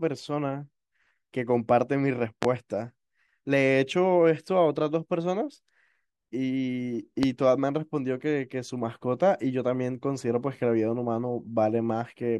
persona que comparte mi respuesta. Le he hecho esto a otras dos personas y, y todas me han respondido que, que su mascota y yo también considero pues que la vida de un humano vale más que